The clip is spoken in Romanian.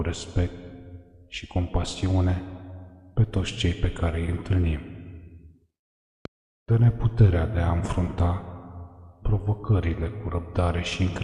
respect și compasiune pe toți cei pe care îi întâlnim. Dă-ne puterea de a înfrunta provocările cu răbdare și